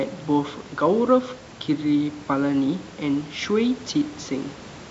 Met Both Gaurav Kripalani and Shui Tit Sing